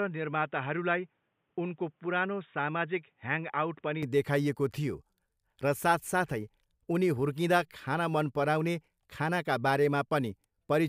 निर्माताहरूलाई उनको पुरानो सामाजिक ह्याङ्गआउट पनि देखाइएको थियो र साथसाथै उनी हुर्किँदा खान मन पराउने खानाका बारेमा पनि